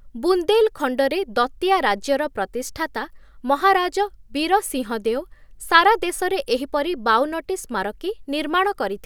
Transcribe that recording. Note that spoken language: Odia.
ବୁନ୍ଦେଲଖଣ୍ଡରେ ଦତିଆ ରାଜ୍ୟର ପ୍ରତିଷ୍ଠାତା ମହାରାଜ 'ବୀର ସିଂହ ଦେଓ', ସାରା ଦେଶରେ ଏହିପରି ବାଉନଟି ସ୍ମାରକୀ ନିର୍ମାଣ